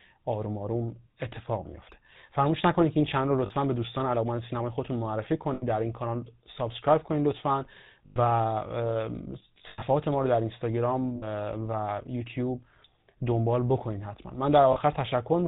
آروم آروم اتفاق میفته فراموش نکنید که این چنل رو لطفا به دوستان علاقمند سینمای خودتون معرفی کنید در این کانال سابسکرایب کنید لطفا و صفحات ما رو در اینستاگرام و یوتیوب دنبال بکنید حتما من در آخر تشکر